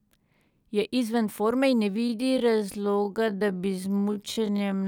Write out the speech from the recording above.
Je izven forme in ne vidi razloga, da bi z mučenjem